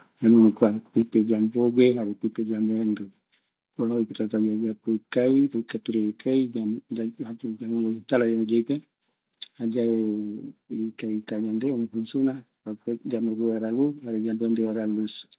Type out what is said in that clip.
oime kuape pɨpe yamboendɨ, jare pɨpe yambogue, oajaete ikavi jare yaikatu reve kavi yambo instala yande yeɨpe, jukurai yambogue jare yamboendɨ vaera luz